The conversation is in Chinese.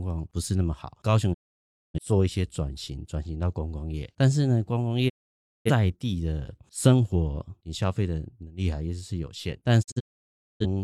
况不是那么好，高雄做一些转型，转型到光工业。但是呢，光工业在地的生活你消费的能力还一直是有限。但是从